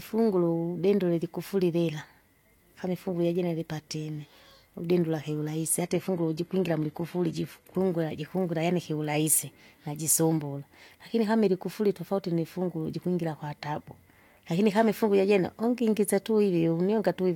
ifunguro dindulile ikufuri lila kama ifungulo jajene lipatene, udindula kiurahisi hata ifunguro jikwingira mulikufuri jufu- kwungura jikungura yaani kiurahisi, najisumbula, lakini kama ilikufuri tofauti nifunguro jikwingira kwatabu. Lakini kama ifunguo jajene ungingisya ungingisya tu ili unionga tu ivi